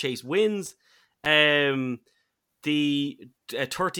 chase wins. Um, the uh, 13